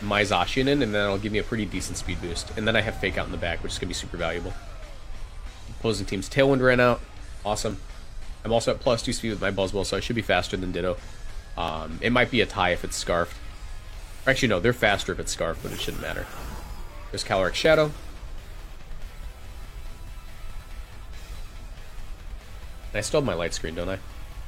my Zacian in, and that'll give me a pretty decent speed boost. And then I have Fake Out in the back, which is going to be super valuable. Opposing team's Tailwind ran out. Awesome. I'm also at plus 2 speed with my Buzzwole, so I should be faster than Ditto. Um, it might be a tie if it's Scarfed. Actually, no, they're faster if it's Scarfed, but it shouldn't matter. There's Calyrex Shadow. And I still have my light screen, don't I?